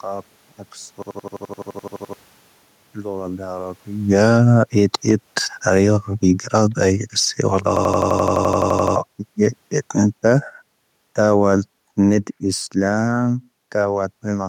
ⵡⴽⴰⴰⴱ ⴰpⵙⵓⵙⵀⴰ ⵍⵓⴰⵔ ⴰⵍⴰ ⴰⵔⴰⴱⵉⴳⴰ ⴻⴷⵉⵜ ⴰⵔⵉⵔⵓ ⴱⵉⵇⴰ ⴷⵀⴰ ⵢⴻⵙⴻo ⴰⵍⴰ ⴻⴷⵉⵜ ⵏⵜⴰ. ⵜⴰⵡⴰⴷ ⵏⵉⵜ ⵉⵙⵍⴰⵎ ⵜⴰⵡⴰⴷ ⵎⵉⵎⴰⵏⴳ ⴽⴰ ⴰⴱⴷⵡⴻⴻ ⵎoⵣⵀⴻ ⴰⵍⴰ. ⵜⴰⵡⴰⴷ ⵏⵔⴰⵏⴰ ⴰⵔⴰⵙ